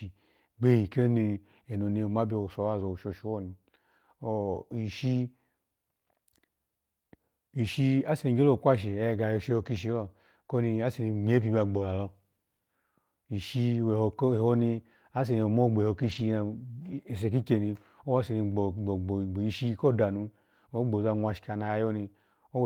gbeyi koni enoni ota oma ni owuso wa zowusho sho ho ni, ooh ishi ishi ase ni gyo kwashi oya gege ya sheho kishito kou ase nye pibugbo lalo, ishi lulelo ni wase ni omo gbe ho this i lese kigyeni owase ni gbishi ni ye daku la owo